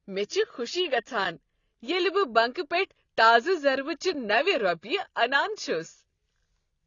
مےٚ چھ خوشی گژھان ییٚلہ بہٕ بنٛکہٕ پیٹھٕ تازٕ ضربہ چہ نوِ رۄپیہ انان چھس۔